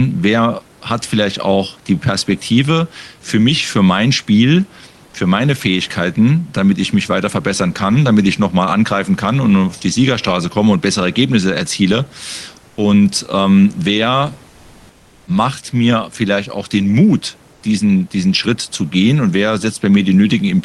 Wer hat vielleicht auch die Perspektive für mich, für mein Spiel, für meine Fähigkeiten, damit ich mich weiter verbessern kann, damit ich nochmal angreifen kann und auf die Siegerstraße komme und bessere Ergebnisse erziele? Und ähm, wer macht mir vielleicht auch den Mut, diesen, diesen Schritt zu gehen und wer setzt bei mir die nötigen